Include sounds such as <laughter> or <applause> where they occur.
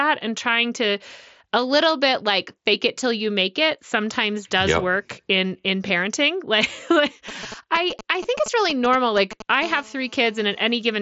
that and trying to a little bit like fake it till you make it sometimes does yep. work in in parenting like, <laughs> like i i think it's really normal like i have three kids and at any given